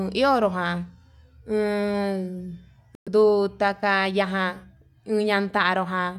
ñonrojan jan nduu takaya uñantaro ján